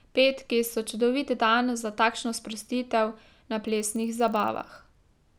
Petki so čudovit dan za takšno sprostitev na plesnih zabavah.